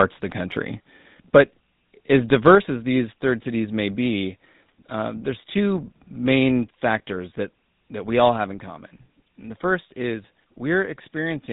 parts of the country. But as diverse as these third cities may be, uh, there's two main factors that that we all have in common. And the first is we're experiencing